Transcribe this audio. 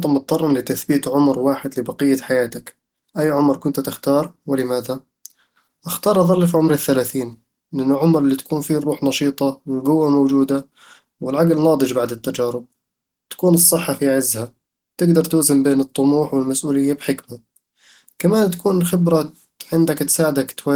مضطرًا لتثبيت عُمر واحد لبقية حياتك، أي عُمر كنت تختار، ولماذا؟ أختار أظل في عمر الثلاثين، لأنه العمر اللي تكون فيه الروح نشيطة والقوة موجودة والعقل ناضج بعد التجارب تكون الصحة في عزها، وتقدر توزن بين الطموح والمسؤولية بحكمة كمان تكون الخبرة عندك تساعدك تواجه